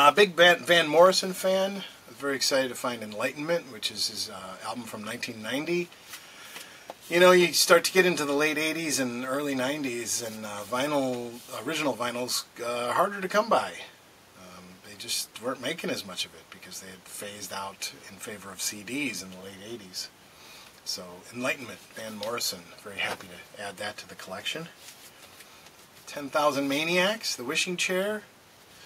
big Van Morrison fan. I was very excited to find Enlightenment, which is his uh, album from 1990. You know, you start to get into the late 80s and early 90s, and uh, vinyl, original vinyls, uh, harder to come by. Um, they just weren't making as much of it because they had phased out in favor of CDs in the late 80s. So Enlightenment, Van Morrison, very happy to add that to the collection. 10,000 Maniacs, The Wishing Chair.